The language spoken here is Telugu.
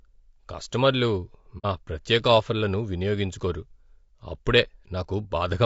కస్టమర్లు మా ప్రత్యేక ఆఫర్లను వినియోగించుకోరు. అప్పుడే నాకు బాధగా